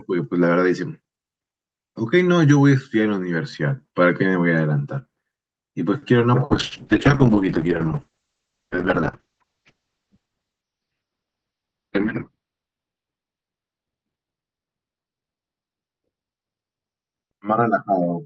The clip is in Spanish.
que pues la verdad dicen, ok, no, yo voy a estudiar en la universidad, ¿para qué me voy a adelantar? Y pues quiero o no, pues te chaco un poquito, quiero o no. Es verdad. También más relajado.